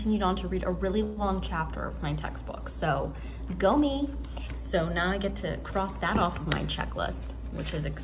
continued on to read a really long chapter of my textbook. So go me. So now I get to cross that off of my checklist, which is